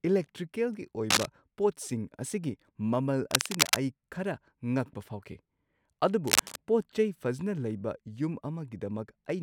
ꯏꯂꯦꯛꯇ꯭ꯔꯤꯀꯦꯜꯒꯤ ꯑꯣꯏꯕ ꯄꯣꯠꯁꯤꯡ ꯑꯁꯤꯒꯤ ꯃꯃꯜ ꯑꯁꯤꯅ ꯑꯩꯅ ꯈꯔ ꯉꯛꯄ ꯐꯥꯎꯈꯤ, ꯑꯗꯨꯕꯨ ꯄꯣꯠ-ꯆꯩ ꯐꯖꯅ ꯂꯩꯕ ꯌꯨꯝ ꯑꯃꯒꯤꯗꯃꯛ